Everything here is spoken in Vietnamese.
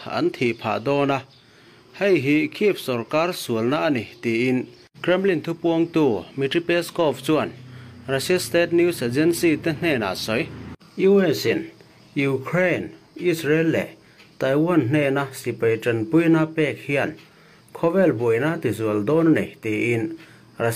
an thi pha dawna hei hi kiev sarkar sualna ani tiin kremlin thu puang tu mitri peskov chuan Russia State News Agency tên hệ na soi US Ukraine Israel Taiwan hệ na si pe tran puina pek hian khovel buina ti zual don ne ti in Russia